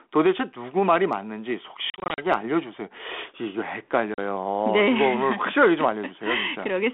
도대체 누구 말이 맞는지 속 시원하게 알려주세요. 이거 헷갈려요. 네. 이거 오늘 확실하게 좀 알려주세요. 진짜.